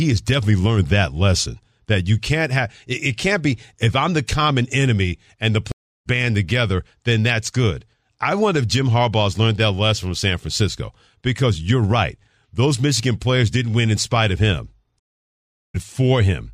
he has definitely learned that lesson that you can't have it, it, can't be if i'm the common enemy and the players band together then that's good I wonder if Jim Harbaugh's learned that lesson from San Francisco because you're right. Those Michigan players didn't win in spite of him. for him.